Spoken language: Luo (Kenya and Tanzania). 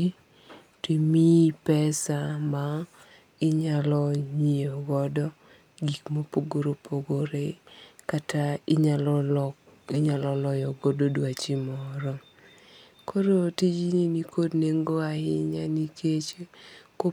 to miyi pesa ma inyalo ng'iewo godo gik ma opogore opogore kata inya loyo go dwachi moro koro tijni ni kod nengo ahinya nikech ka